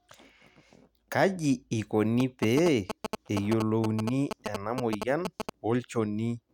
kaji ikoni pee eyiolouni ena moyian olnchoni